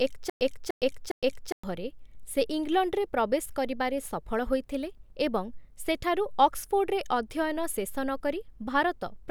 ପ୍ରାରମ୍ଭରେ, ସେ ଇଂଲଣ୍ଡରେ ପ୍ରବେଶ କରିବାରେ ସଫଳ ହୋଇଥିଲେ ଏବଂ ସେଠାରୁ ଅକ୍ସ୍‌ଫୋର୍ଡ଼୍‌ରେ ଅଧ୍ୟୟନ ଶେଷ ନକରି ଭାରତ